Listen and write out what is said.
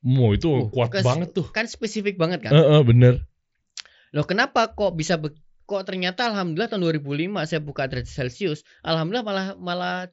mau itu oh, kuat kes, banget tuh kan spesifik banget kan uh, uh, bener loh kenapa kok bisa be kok ternyata alhamdulillah tahun 2005 saya buka trade Celsius alhamdulillah malah malah